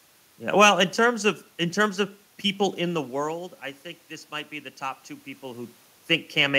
Yeah. Well, in terms of in terms of people in the world, I think this might be the top two people who think Cam